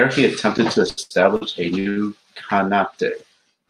he attempted to establish a new khanate,